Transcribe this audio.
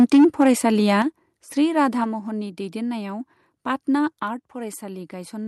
painting फरायसालिया श्री राधा म'हननि दैदेननायाव पाटना आर्ट फरायसालि गायसननायनि